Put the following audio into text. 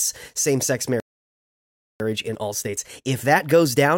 same sex marriage in all states, if that goes down,